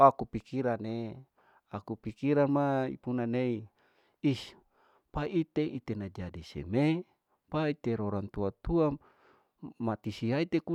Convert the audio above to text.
aku pikirane aku pikitane ipuna nei is paite ite najadi seme pa iter orang tua tua mati siyaite